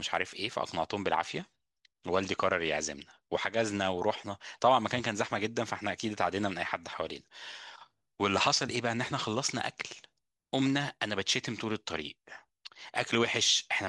ومش عارف ايه فاقنعتهم بالعافيه والدي قرر يعزمنا وحجزنا ورحنا طبعا المكان كان زحمه جدا فاحنا اكيد اتعدينا من اي حد حوالينا واللي حصل ايه بقى ان احنا خلصنا اكل قمنا انا بتشتم طول الطريق اكل وحش احنا